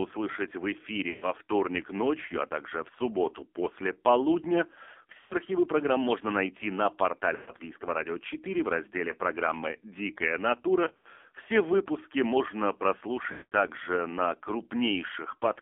услышать в эфире во вторник ночью, а также в субботу после полудня. Все архивы программ можно найти на портале Латвийского радио 4 в разделе программы «Дикая натура». Все выпуски можно прослушать также на крупнейших